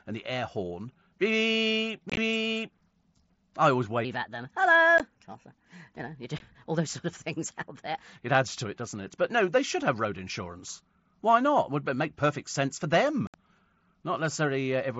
and the air horn. Beep, beep, beep. I always wave at them. Hello! You know, you do all those sort of things out there. It adds to it, doesn't it? But no, they should have road insurance. Why not? Would make perfect sense for them, not necessarily uh, everybody